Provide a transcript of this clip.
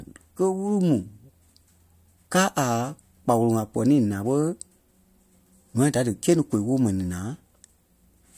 ke wuru mu kaa a kpakolo ŋai pɔnii naa ɓé nua da dí gîe-ni kôi woo mɛni naa